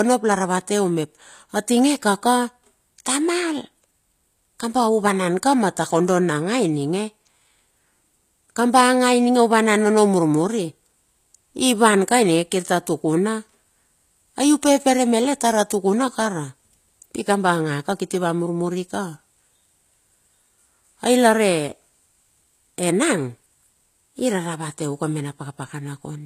ono ap la ravate u mep, a tinge kaka, tamal, kamba u vanan ka ma takondo na nga ininge. Kamba nga ininge uvanan ono u murmur i, i van ka ininge kir ta tukuna. Ai upepere malet tar a tukuna kara? Pi kamba nga ka kiti va murmur ika. Ai lar e, enang, iraravateu ka me na pakapakana kondi.